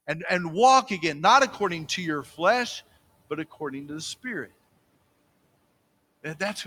and, and walk again, not according to your flesh, but according to the Spirit. that's who